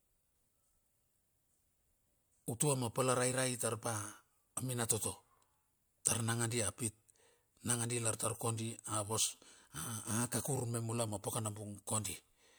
utua mapala rairai tarpa aminatoto. Tar nanga di apit nanga di lar tar kodi a vos. A akakur me mula ma pakanabung kodi